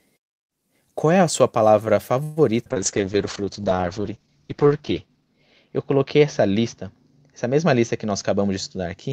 Qual é a sua palavra favorita para descrever o fruto da árvore e por quê? Eu coloquei essa lista, essa mesma lista que nós acabamos de estudar aqui,